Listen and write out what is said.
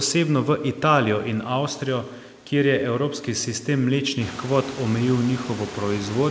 posebno v Italijo in Avstrijo, kjer je evropski sistem mlečnih kvot omejil njihovo proizvodnjo,